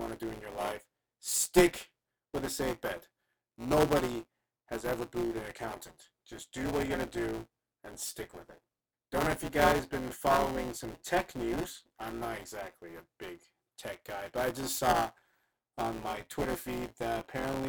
want to do in your life, stick with a safe bet. Nobody has ever booed an accountant. Just do what you're going to do and stick with it. Don't know if you guys been following some tech news. I'm not exactly a big tech guy, but I just saw on my Twitter feed that apparently